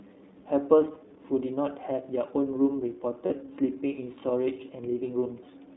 helpers who did not have their own room reported sleeping in storage and living rooms